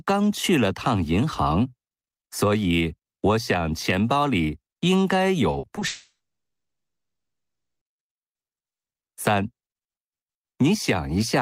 刚去了趟银行，所以我想钱包里应该有不三。你想一下，